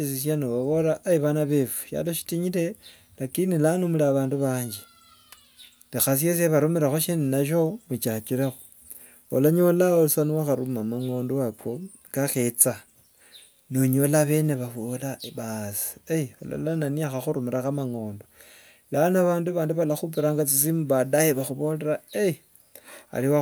no- obaborera bana befu sialo sitinyire lakini muri- abandu banje rekha siesi ndabarumirakho shindi nashyoo muchakirekho. Olanyola sa ni- wakharuma mang'ondo ako nikakhecha nonyola bene bakhuborera basi olola nani akhurumirekho mang'ondo, lano abandu bandi banakhupiranga chisimu baadaye bakhuborera, ori